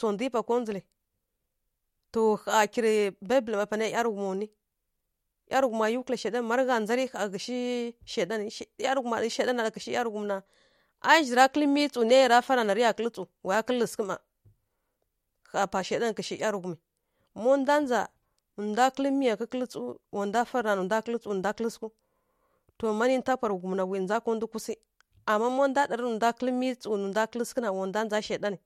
nda ma kongǝl to hya kirǝ biblǝ pa nǝ ˈyaraghum nu yǝ nǝ ˈyaraghum u kǝla shaidan ma ri hya ndzara tǝ shaidan ɗa yaraghum na na yaraghum ɗa kǝshǝ na mara gha nja ri zǝ ra kǝl miyǝ tsu nyiyara fa rana tǝ kǝl tsu wa ya kǝl sǝghǝ mma hya pa shaidan kǝshǝyaraghum nda ja nǝ nda kǝl miya kǝl nǝ nda fǝri na tsu nǝ wǝ nja ndǝ kwis ma nda tsǝ nǝ nda kǝl mǝ sǝghǝna wa nda ja shaidan